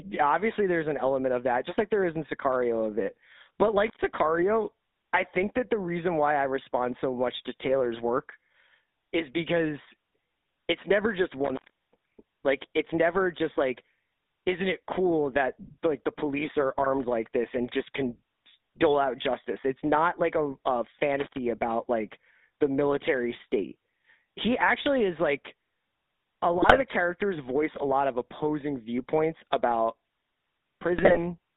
obviously there's an element of that, just like there is in Sicario of it. But like Sicario, I think that the reason why I respond so much to Taylor's work is because it's never just one Like it's never just like isn't it cool that like the police are armed like this and just can dole out justice. It's not like a, a fantasy about like the military state. He actually is like a lot of the characters voice a lot of opposing viewpoints about prison,